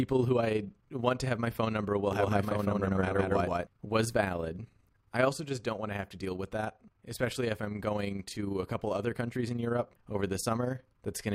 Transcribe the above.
people who I want to have my phone number will have my phone number no matter what was valid, I also just don't want to have to deal with that, especially if I'm going to a couple other countries in Europe over the summer that's going to